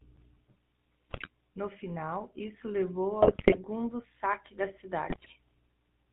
No final, isso levou ao segundo saque da cidade.